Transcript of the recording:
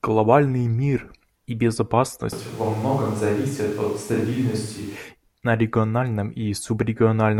Глобальный мир и безопасность во многом зависят от стабильности на региональном и субрегиональном